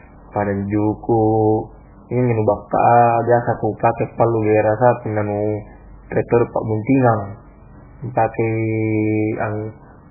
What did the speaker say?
pada juku' iyaminjo nu bakka a, biasa ku pake pallu berasa punna nu riek todo pa'buntingang ni pakei ang